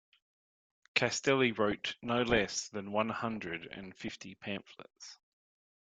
Castelli wrote no less than one hundred and fifty pamphlets.